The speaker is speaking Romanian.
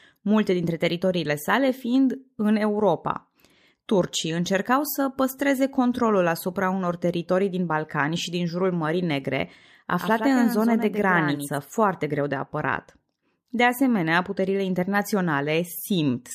multe dintre teritoriile sale fiind în Europa. Turcii încercau să păstreze controlul asupra unor teritorii din Balcani și din jurul Mării Negre, aflate în zone de graniță foarte greu de apărat. De asemenea, puterile internaționale simt